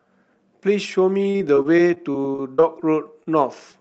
please show me the way to Dock Road North